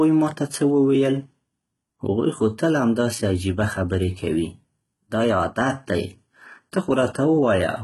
ماته څه وویل؟ هغوی خو تل همداسې عجیبه خبرې کوي، دا یې عادت دی. ته خو راته ووایه،